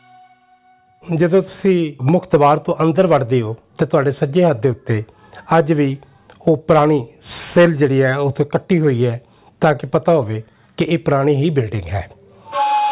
ਜਦੋਂ ਤੁਸੀਂ ਮੁੱਖ ਤੋਂ ਅੰਦਰ ਵੜਦੇ ਹੋ ਤੇ ਤੁਹਾਡੇ ਸੱਜੇ ਹੱਥ ਦੇ ਉੱਤੇ ਅੱਜ ਵੀ ਉਹ ਪੁਰਾਣੀ ਸੈਲ ਜਿਹੜੀ ਹੈ ਉੱਥੇ ਕੱਟੀ ਹੋਈ ਹੈ ਤਾਂ ਕਿ ਪਤਾ ਹੋਵੇ ਕਿ ਇਹ ਪੁਰਾਣੀ ਹੀ ਬਿਲਡਿੰਗ ਹੈ